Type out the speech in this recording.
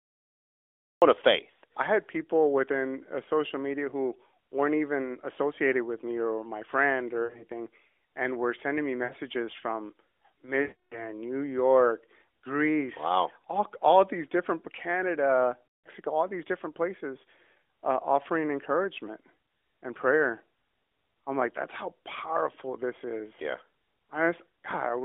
Someone of faith. I had people within uh, social media who weren't even associated with me or my friend or anything and were sending me messages from Michigan, New York, Greece, wow, all, all these different Canada, Mexico, all these different places uh, offering encouragement and prayer. I'm like, that's how powerful this is. Yeah, I was, God, I